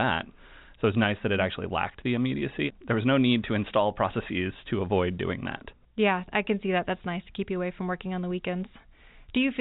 that. So it's nice that it actually lacked the immediacy. There was no need to install processes to avoid doing that. Yeah, I can see that. That's nice to keep you away from working on the weekends. Do you feel